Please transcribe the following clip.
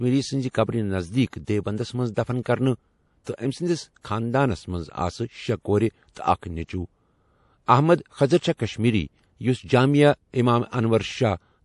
سنٛز قبر نزدیٖکھ دیوبندس مَنٛز دَفَن کرنہٕ تہٕ أمس سٕنٛدِس خانٛدارنس مَنٛز ٲس شٚے کور تہٕ اَکھ نیٚچو احمد کھیزر شاہ کشمیری یُس جامعیا امام انور شاہ